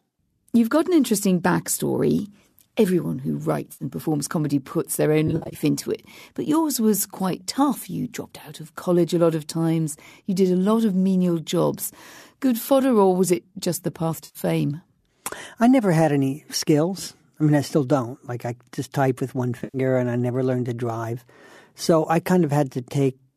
You've got an interesting backstory. Everyone who writes and performs comedy puts their own life into it. But yours was quite tough. You dropped out of college a lot of times. You did a lot of menial jobs. Good fodder, or was it just the path fame? I never had any skills. I mean, I still don't. Like, I just type with one finger and I never learned to drive. So I kind of had to take